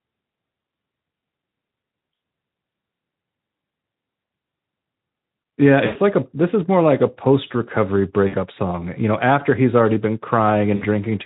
Yeah, it's like a this is more like a post-recovery breakup song. You know, after he's already been crying and drinking too